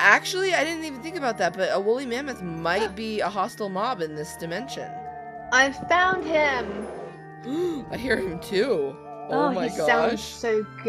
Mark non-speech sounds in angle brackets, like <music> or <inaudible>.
actually, I didn't even think about that, but a woolly mammoth might be a hostile mob in this dimension. I found him. <gasps> I hear him too. Oh, oh my he gosh. sounds so